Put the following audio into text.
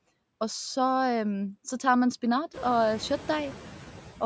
Og så så tar man spinat og kjøttdeig og